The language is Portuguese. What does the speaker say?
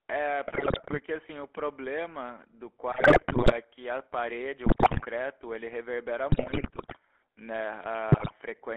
é pra, porque assim, o problema do quarto é que a parede, o concreto, ele reverbera muito, né, a frequência